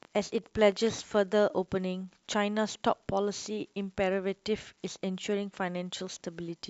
as it pledges further opening China's top policy imperative is ensuring financial stability